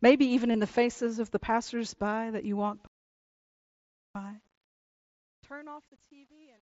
maybe even in the faces of the passersby that you walk by. Turn off the TV and turn on some music,